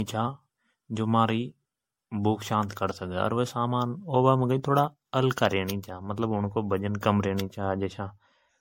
छा जो महारी भूख शान्त कर सके। अर वे समान होबा मे थोड़ा हल्का होनी छा। जस्या की